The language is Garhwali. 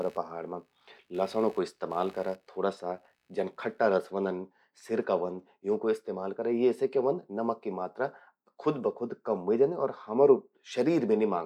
हमरा पहाड़ मां। लसण कू इस्तेमाल करा थोड़ा सा। जन खट्टा रस ह्वंदन, सिरका ह्वंद, यूंकू इस्तेमाल करा। ये से क्या ह्वंद नमक की मात्रा खुद ब खुद कम ह्वे जंदि अर हमरु शरीर भी नि